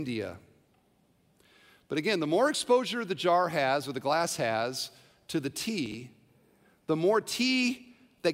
India. But again, the more exposure the jar has or the glass has to the tea, the more tea that